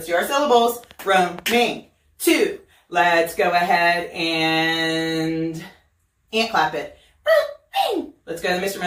do our syllables. Roaming. Two. Let's go ahead and ant clap it. Roaming. Let's go to Mr.